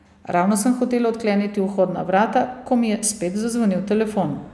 Ravno sem hotela odkleniti vhodna vrata, ko mi je spet zazvonil telefon.